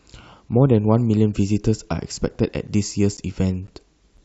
more than one million visitors are expected at this year's event